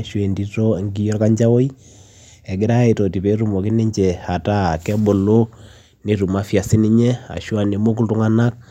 payie etum afya ashua emokuu ilntunganak